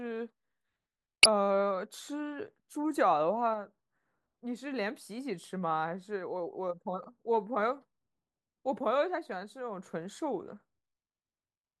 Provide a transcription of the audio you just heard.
是，呃，吃猪脚的话，你是连皮一起吃吗？还是我我朋我朋友我朋友他喜欢吃那种纯瘦的？